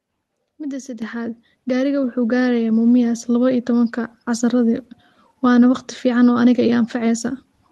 Mida sedaxad gariga wuxu garaya Mumias lawa iyo tobanka casiradi wana waqti fican oo aniga ii anfaceso